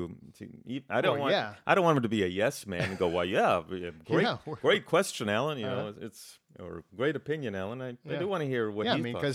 to I don't oh, want. Yeah. I don't want him to be a yes man and go. Well, yeah, great, yeah, great question, Alan. You uh know, uh-huh. it's or great opinion, Alan. I, yeah. I do want to hear what. Yeah, I mean, because